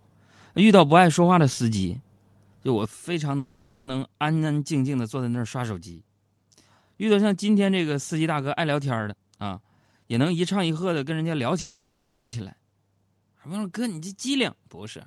遇到不爱说话的司机，就我非常能安安静静的坐在那儿刷手机，遇到像今天这个司机大哥爱聊天的，啊。也能一唱一和的跟人家聊起来，我说哥你这机灵？不是，不是